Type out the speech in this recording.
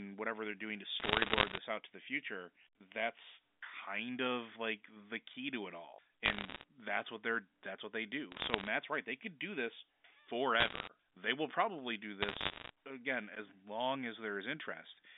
in whatever they're doing to storyboard this out to the future that's kind of like the key to it all and that's what they're that's what they do so matt's right they could do this forever they will probably do this again, as long as there is interest,